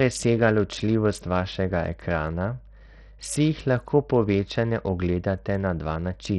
presega ločljivost vašega ekrana, si jih lahko povečane ogledate na dva načina.